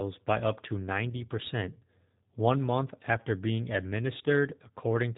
by up to 90%, one month after being administered, according